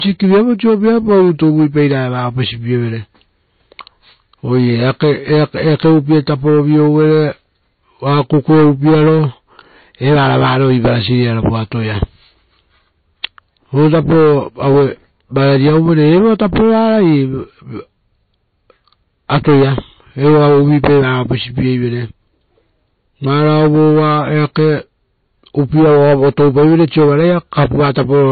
ruvarupakepa viapau rutu uvuipai ra upia opesipievere. Oire vosa eake upia taporo vi ouvere oisio kukue upiaro, evara vararoi ruvaruara vo atoia, vosa taporo uteopava vi ouevere, evo upia tapo varoi ruvarua, eva uvuipa ra vara opeisipieivere, vosa eake upia vao oavo toupai ve sovaraia, kapuataporo ora